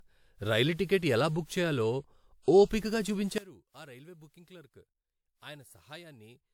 రైలు ticket ఎలా book చేయాలో ఓపికగా చూపించారు ఆ రైల్వే బుకింగ్ క్లర్క్. ఆయన సహాయాన్ని